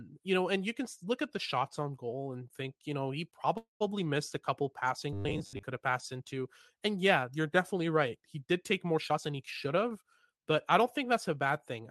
you know, and you can look at the shots on goal and think, you know, he probably missed a couple passing lanes that he could have passed into. And yeah, you're definitely right. He did take more shots than he should have but I don't think that's a bad thing.